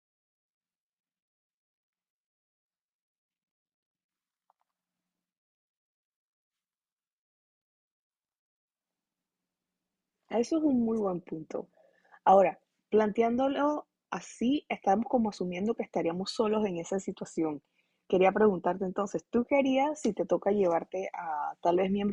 Eso es un muy buen punto. Ahora, planteándolo así, estamos como asumiendo que estaríamos solos en esa situación. Quería preguntarte entonces, ¿tú qué harías si te toca llevarte a tal vez miembros